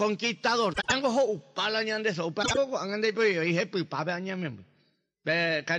conquistador, pango ho upala ñan de de yo, dije,